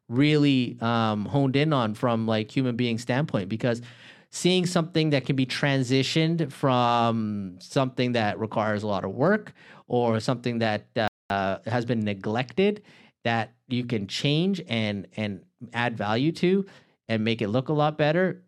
really um, honed in on from like human being standpoint because seeing something that can be transitioned from something that requires a lot of work or something that uh, has been neglected that you can change and and add value to and make it look a lot better